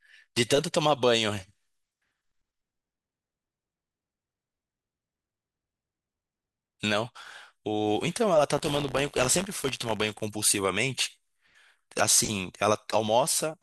de tanto tomar banho, não? O, então, ela tá tomando banho. Ela sempre foi de tomar banho compulsivamente. Assim, ela almoça,